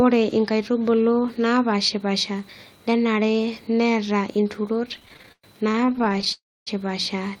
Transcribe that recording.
oore inkaitubulu napashipaasha nenare neeta inturot napaashipaasha